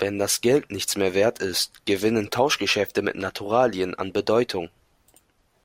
Wenn das Geld nichts mehr Wert ist, gewinnen Tauschgeschäfte mit Naturalien an Bedeutung.